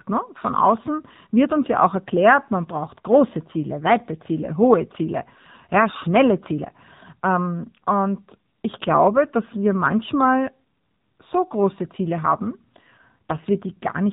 Ne? Von außen wird uns ja auch erklärt, man braucht große Ziele, weite Ziele, hohe Ziele, ja, schnelle Ziele. Ähm, und ich glaube, dass wir manchmal so große Ziele haben, dass wir die gar